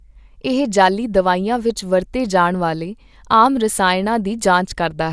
ਇਹ ਜਾਅਲੀ ਦਵਾਈਆਂ ਵਿੱਚ ਵਰਤੇ ਜਾਣ ਵਾਲੇ ਆਮ ਰਸਾਇਣਾਂ ਦੀ ਜਾਂਚ ਕਰਦਾ